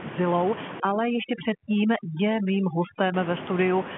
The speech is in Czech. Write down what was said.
Zilou, ale ještě předtím je mým hostem ve studiu